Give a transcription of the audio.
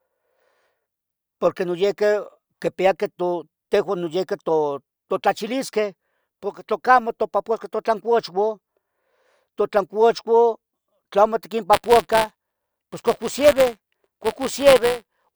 porque noyihqueh. quipiya que to, tehoun noyihqui to, totlachilisqueh, porque. tlocamo topahpoacah totlancochoun, totlancochuon, tlomo. tiquimpahpoacah pos cohcosieveh, cohcosieveh,